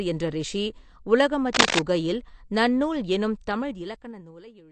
என்ற ரிஷி உலகமதி குகையில் நன்னூல் எனும் தமிழ் இலக்கண நூலை